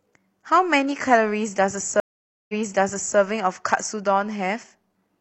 how many calories does a serving of Katsudon have